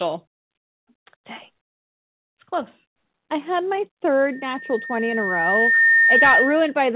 crystal. Dang, it's close. I had my third natural 20 in a row. It got ruined by the